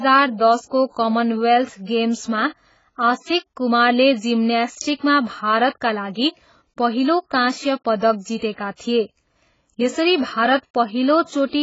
हजार दसको कमनवेल्थ गेम्समा आशिष कुमारले जिम्न्यास्टिकमा भारतका लागि पहिलो काँस्य पदक जितेका थिए, यसरी भारत पहिलोचोटि